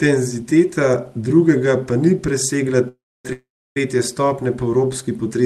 Intenziteta drugega pa ni presegla tretje stopnje po evropski